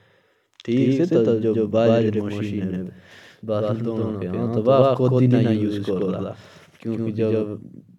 ह।